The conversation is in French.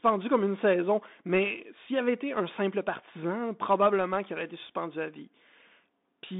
suspendu comme une saison, mais s'il avait été un simple partisan, probablement qu'il aurait été suspendu à vie.